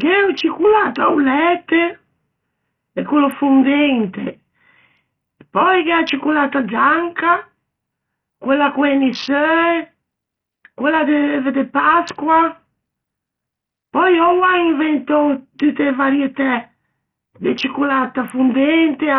Gh'é o cicclato a-o læte e quello fondente, pöi gh'é a cicolata gianca, quella co-e nisseue, quella de euve de Pasqua; pöi oua an inventou tutte e varietæ de cicolata fondente